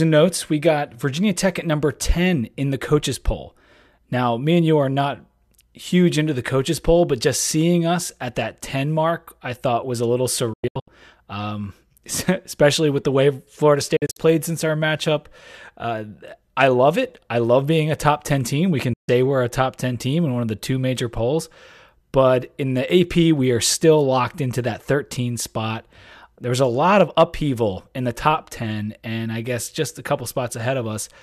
and notes. We got Virginia Tech at number ten in the coaches poll. Now, me and you are not huge into the coaches poll, but just seeing us at that ten mark, I thought was a little surreal. Um, especially with the way Florida State has played since our matchup. Uh, I love it. I love being a top 10 team. We can say we're a top 10 team in one of the two major polls. But in the AP, we are still locked into that 13 spot. There's a lot of upheaval in the top 10, and I guess just a couple spots ahead of us,